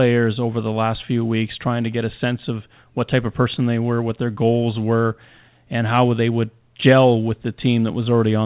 players over the last few weeks trying to get a sense of what type of person they were, what their goals were, and how they would gel with the team that was already on